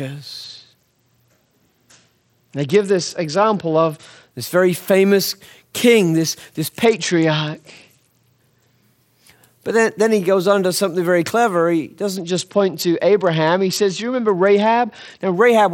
righteous. And they give this example of this very famous king, this, this patriarch. But then, then he goes on to something very clever. He doesn't just point to Abraham. He says, You remember Rahab? Now, Rahab